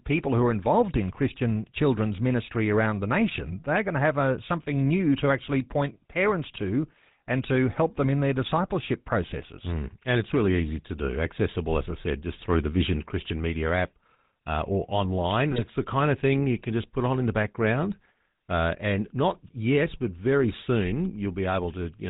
people who are involved in Christian children's ministry around the nation, they're going to have a, something new to actually point parents to and to help them in their discipleship processes. Mm. And it's really easy to do, accessible, as I said, just through the Vision Christian Media app uh, or online. And it's the kind of thing you can just put on in the background. Uh, and not yet, but very soon, you'll be able to, you